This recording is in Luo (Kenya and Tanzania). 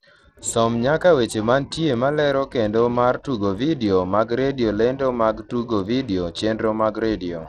som nyaka weche mantie malero lendo mar tuke vidio mag redio lendo mag tuke vidio chenro mag redio